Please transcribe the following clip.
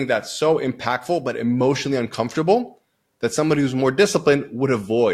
that's so impactful but emotionally uncomfortable that somebody who's more disciplined would avoid